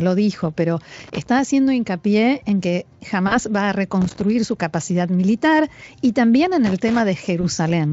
lo dijo, pero está haciendo hincapié en que jamás va a reconstruir su capacidad militar y también en el tema de Jerusalén.